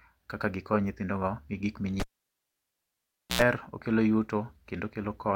kaka gikony nyithindogo gi gik minyiew ober, okelo yuto kendo okelo kony,